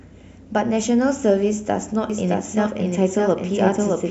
but National Service does not in itself entitle a P R to